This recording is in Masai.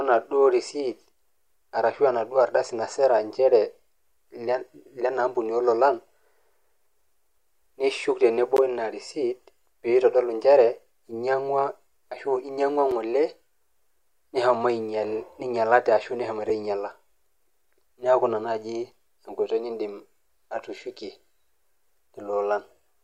enaduo receipt arashu enaduo ardasi nasira nchere nena ampuni oo lolaan, nishuk tenebo we ina receipt pee itodolu nchere inyang'ua ngole neshomo einyalate ashu neshomo ainyala. Neaku ina naaaji enkoitoi niindim atushukie ilolan.